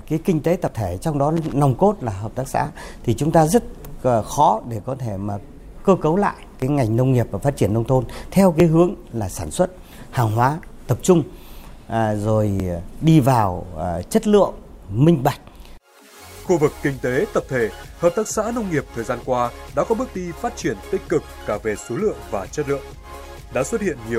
cái kinh tế tập thể trong đó nòng cốt là hợp tác xã thì chúng ta rất ờ, khó để có thể mà cơ cấu lại cái ngành nông nghiệp và phát triển nông thôn theo cái hướng là sản xuất hàng hóa tập trung à, rồi đi vào à, chất lượng minh bạch. Khu vực kinh tế tập thể, hợp tác xã nông nghiệp thời gian qua đã có bước đi phát triển tích cực cả về số lượng và chất lượng đã xuất hiện